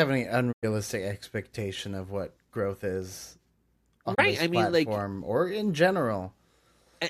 having an unrealistic expectation of what growth is. right. I mean, like, or in general.